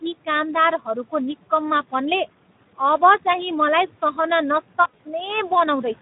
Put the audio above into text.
यी कामदारहरूको निकम्मापनले अब चाहिँ मलाई सहन नसक्ने बनाउँदैछ।